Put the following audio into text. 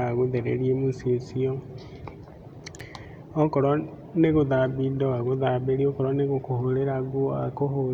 agũthererie mũciĩ ũcio. Okorwo nĩ gũthambia indo agũthambĩrie, okorwo nĩ gũkũhũrĩra nguo akũhũrĩre,